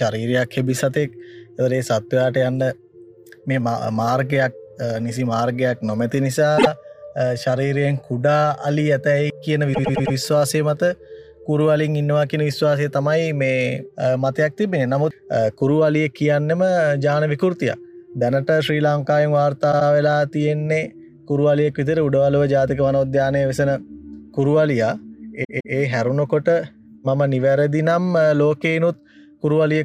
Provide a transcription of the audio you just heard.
ශරීරයක් හෙබි සතෙක් එතරේ සත්වයාට යන්න මේ මාර්ගයක් නිසි මාර්ගයක් නොමැති නිසා ශරීරයෙන් කුඩා අලි ඇතැයි කියන විශ්වාසය මත කුරුවලින් ඉන්නවා කියෙන විශ්වාසය තමයි මේ මතයක් තිබෙන නමුත් කුරුවලිය කියන්නම ජාන විකෘතිය දැනට ශ්‍රී ලංකායෙන් වාර්තා වෙලා තියෙන්නේ කුරුවලියෙක් විතර උඩවලව ජාතික වනෝද්‍යානය වෙසන කුරුවලියා ඒ හැරුණකොට මම නිවැරදි නම් ලෝකේනුත් කුරුවලියෙක්